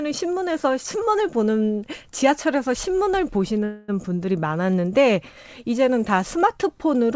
신문에서 신문을 보는 지하철에서 신문을 보시는 분들이 많았는데 이제는 다 스마트폰으로